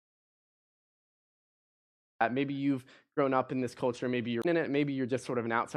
that. Maybe you've grown up in this culture. Maybe you're in it. Maybe you're just sort of an outsider